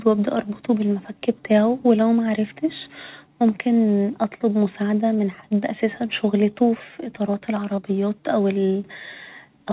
و ابدأ اربطه بالمفك بتاعه و لو معرفتش ممكن اطلب مساعدة من حد اساسا شغلته في اطارات العربيات او ال